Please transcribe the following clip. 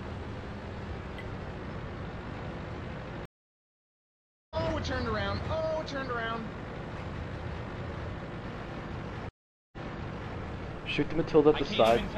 Oh, it turned around. Oh, it turned around. Shoot the Matilda at the I can't side. Even